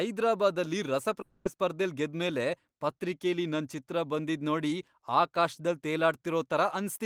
ಹೈದ್ರಾಬಾದಲ್ಲಿ ರಸಪ್ರಶ್ನೆ ಸ್ಪರ್ಧೆಲ್ ಗೆದ್ಮೇಲೆ ಪತ್ರಿಕೆಲಿ ನನ್ ಚಿತ್ರ ಬಂದಿದ್ ನೋಡಿ ಆಕಾಶ್ದಲ್ ತೇಲಾಡ್ತಿರೋ ಥರ ಅನ್ಸ್ತಿದೆ